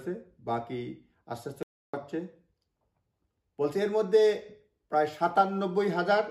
বাকি আস্তে আস্তে হচ্ছে বলছে এর মধ্যে প্রায় সাতানব্বই হাজার